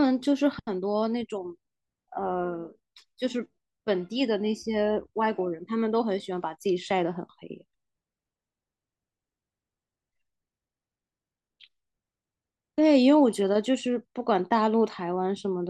们就是很多那种，呃，就是本地的那些外国人，他们都很喜欢把自己晒得很黑。对，因为我觉得就是不管大陆、台湾什么